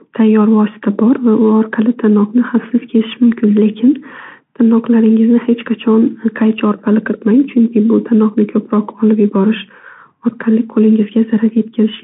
tayyora vosita bor va u orqali tirnoqni xavfsiz kesish mumkin. Lekin tirnoqlaringizni hech qachon qaychi orqali qirqmang. Chunki tirnoqni ko'proq olib yuborish orqali qo'lingizga zarar yetkazishingiz